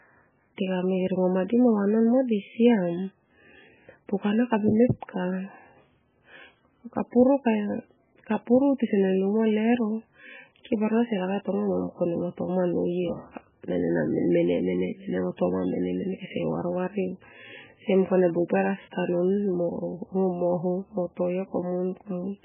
tikame ringomadi mo vanon modi siam. Pukana kabe mepka siam. Kapuru tisenen lungmo lero ke barana se lakap ma mo mungkone mo toma nuye ma me neng min mene, mene, mene mo toma mene, mene min kese varvari. Se mungkone bung per asi tanun moho mo ho mo to yo komun, komun